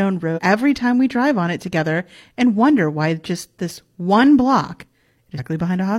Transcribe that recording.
road every time we drive on it together and wonder why just this one block, it directly behind a